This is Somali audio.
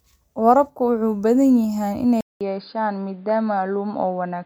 Waraabka wuxuu u baahan yahay inuu yeesho nidaam maamul oo wanaagsan.